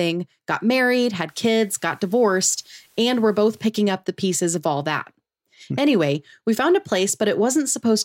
thing, got married, had kids, got divorced, and we're both picking up the pieces of all that. Hmm. Anyway, we found a place, but it wasn't supposed